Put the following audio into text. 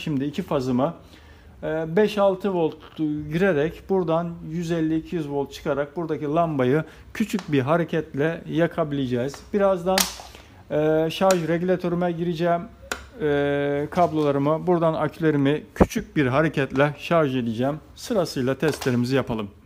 şimdi iki fazıma. 5-6 ee, volt girerek buradan 150-200 volt çıkarak buradaki lambayı küçük bir hareketle yakabileceğiz. Birazdan e, şarj regülatörüme gireceğim. E, kablolarımı buradan akülerimi küçük bir hareketle şarj edeceğim. Sırasıyla testlerimizi yapalım.